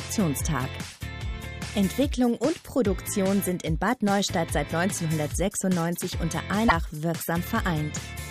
Produktionstag. Entwicklung und Produktion sind in Bad Neustadt seit 1996 unter einem Dach wirksam vereint.